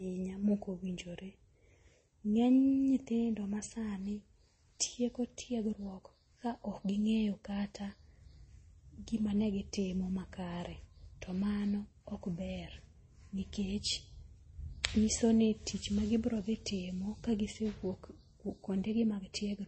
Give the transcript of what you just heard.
ahinya mok owinjore. Ng'eny nyithindo masani tieko tiegruok ka ok ging'eyo kata gima ne gitimo makare to mano ok ber nikech nyiso ni tich ma gibiro dhi timo kagisewuok kuonde gi mag tiegruok